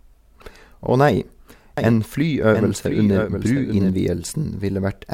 Åh nei, en flyøvelse under bruinnvielsen ville vært